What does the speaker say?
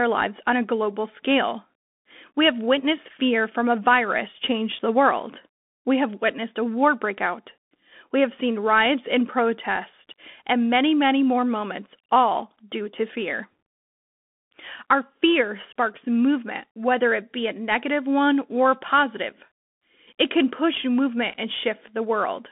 our lives on a global scale we have witnessed fear from a virus change the world. We have witnessed a war breakout. We have seen riots and protest, and many, many more moments, all due to fear. Our fear sparks movement, whether it be a negative one or positive. It can push movement and shift the world.